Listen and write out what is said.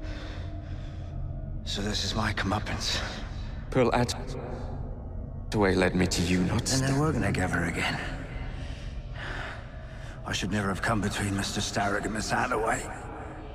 So this is my comeuppance. Pearl way led me to you, not... And then we're gonna gather again. I should never have come between Mr. Starrick and Miss Attaway.